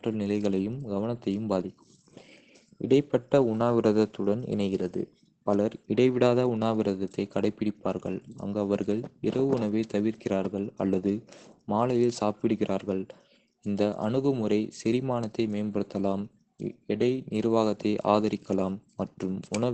ஆற்றல் நிலைகளையும் கவனத்தையும் பாதிக்கும். இடைப்பட்ட உண்ணாவிரதத்துடன் இணைகிறது. பலர் இடைவிடாத உண்ணாவிரதத்தை கடைப்பிடிக்கிறார்கள், அங்கு அவர்கள் இரவு உணவைத் தவிர்க்கிறார்கள் அல்லது மாலையில் சாப்பிடுகிறார்கள். இந்த அணுகுமுறை செரிமானத்தை மேம்படுத்தலாம், எடை நிர்வாகத்தை ஆதரிக்கலாம் மற்றும்